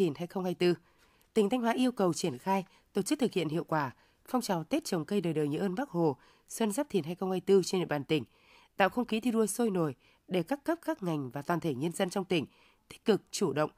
Thìn 2024. Tỉnh Thanh Hóa yêu cầu triển khai, tổ chức thực hiện hiệu quả phong trào Tết trồng cây đời đời nhớ ơn Bác Hồ Xuân Giáp Thìn 2024 trên địa bàn tỉnh – tạo không khí thi đua sôi nổi để các cấp các ngành và toàn thể nhân dân trong tỉnh tích cực chủ động